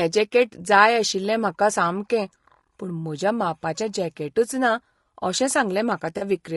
jacket जाय आशिल्लें म्हाका सामकें पूण म्हज्या मापाचें जॅकेटच ना अशें सांगलें म्हाका त्या